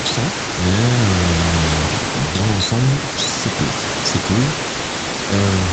absents, mais euh, dans l'ensemble, c'est cool. C'est cool. Euh,